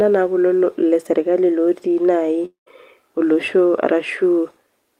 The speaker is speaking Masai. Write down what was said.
naa kulo le serkali otii nai olosho arashu